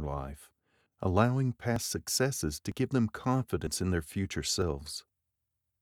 life, allowing past successes to give them confidence in their future selves.